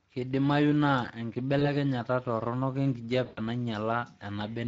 Keidimayu naa enkibelekenyata torok enkijape nainyala enabeneyio